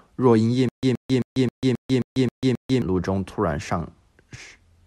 若因液路中突然上